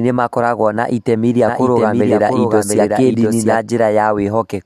makoragwo na itemi rĩa kũrũgamĩrĩra indo cia kĩĩndini na njĩra ya kwĩhokeka.